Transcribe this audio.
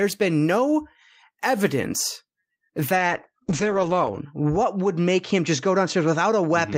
there's been no evidence that they're alone. What would make him just go downstairs without a mm-hmm. weapon?